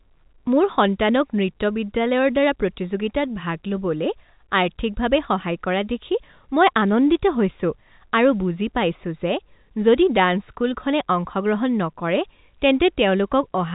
মোৰ সন্তানক নৃত্য বিদ্যালয়ৰ দ্বাৰা প্ৰতিযোগিতাত ভাগ ল'বলে আৰ্থিকভাৱে সহায় কৰা দেখি মই আনন্দিত হৈছো আৰু বুজি পাইছো যে যদি ডাঞ্চ স্কুলখনে অংশগ্ৰহণ নকৰে তেন্তে তেওঁলোকক অহা